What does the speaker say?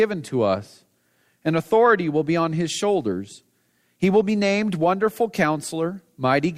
given to us, and authority will be on his shoulders. He will be named Wonderful Counselor, Mighty